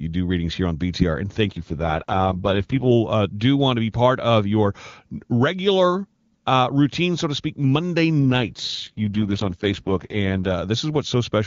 you do readings here on BTR, and thank you for that. Uh, but if people uh, do want to be part of your regular uh, routine, so to speak, Monday nights. You do this on Facebook, and uh, this is what's so special